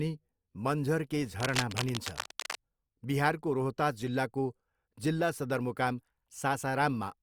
पनि मञ्झर के झरना भनिन्छ, बिहारको रोहतास जिल्लाको जिल्ला सदरमुकाम सासाराममा